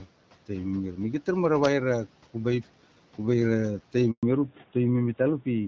tai mamir. Ma iga tar maravi ra kubai, kubai ra tai mamir up, tai mamital upi,